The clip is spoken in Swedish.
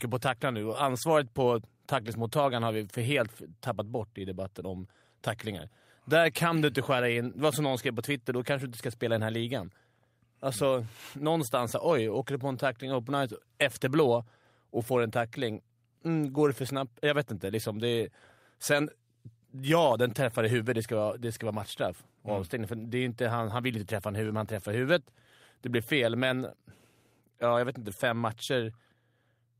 på tackla nu och ansvaret på tacklingsmottagaren har vi för helt tappat bort i debatten om tacklingar. Där kan du inte skära in... Det var som någon skrev på Twitter, då kanske du inte ska spela i den här ligan. Alltså, någonstans oj, åker du på en tackling open night efter blå och får en tackling. Mm, går det för snabbt? Jag vet inte. Liksom, det är, sen, ja, den träffar i huvudet. Det ska vara, det ska vara matchstraff och mm. avstängning. För det är inte, han, han vill inte träffa en huvud, men han träffar huvudet. Det blir fel, men ja, jag vet inte, fem matcher.